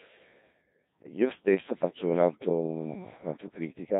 Io stesso faccio un'auto, un'autocritica